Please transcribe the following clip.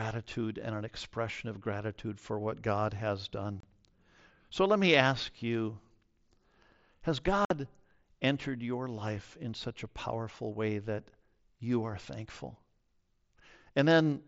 gratitude and an expression of gratitude for what God has done. So let me ask you has God entered your life in such a powerful way that you are thankful? And then,